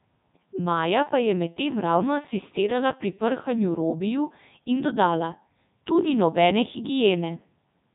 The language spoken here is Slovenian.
Maja pa je medtem ravno asistirala pri prhanju Robiju in dodala: "Tu ni nobene higiene.